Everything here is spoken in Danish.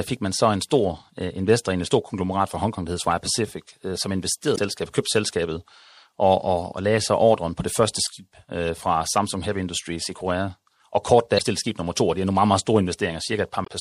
fik man så en stor øh, investor i en stor konglomerat fra Hongkong, der hed Swire Pacific, øh, som investerede selskabet, købte selskabet, og, og, og lagde så ordren på det første skib øh, fra Samsung Heavy Industries i Korea. Og kort bestille skib nummer to, og det er nogle meget, meget store investeringer, cirka et par per